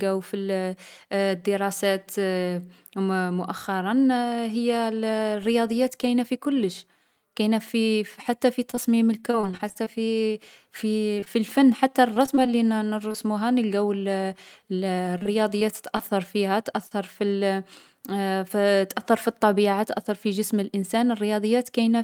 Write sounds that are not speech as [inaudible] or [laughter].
لقاو في الـ [hesitation] الدراسات [hesitation] مـ مؤخرا هي الـ الرياضيات كاينة في كلش كاينة في حتى في تصميم الكون حتى في [hesitation] فـ في الفن حتى الرسمة لي نـ نرسموها نلقاو الـ [hesitation] الـ الرياضيات تأثر فيها تأثر في الـ [hesitation] فـ تأثر في الطبيعة تأثر في جسم الانسان. الرياضيات كاينة